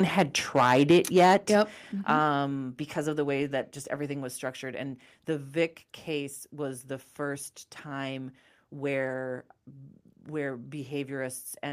had tried it yet. Yep. Mm-hmm. Um, because of the way that just everything was structured, and the Vic case was the first time where where behaviorists